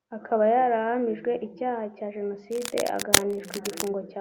akaba yarahamijwe icyaha cya Jenoside ahanishwa igifungo cya